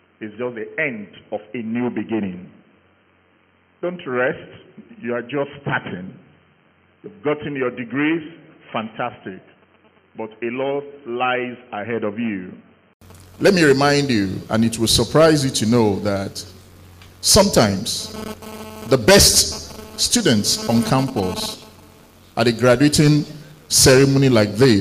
is just the end of a new beginning. Don't rest. You are just starting. You've gotten your degrees. Fantastic. But a lot lies ahead of you. Let me remind you, and it will surprise you to know that sometimes the best students on campus are the graduating ceremony like this,